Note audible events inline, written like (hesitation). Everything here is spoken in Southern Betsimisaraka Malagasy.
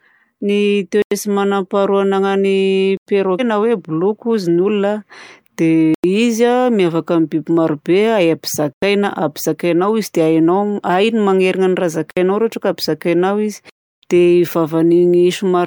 Ny toetra tsy manam-paharoa ananan'ny ny péroqué na hoe boloky ozy ny olona dia (hesitation) izy a miavaka amin'ny biby marobe ahay ampizakaina ampizakainao izy dia hainao hainy mamerina ny raha zakainao raha ohatra ka ampizakainao izy. Dia vavany igny somary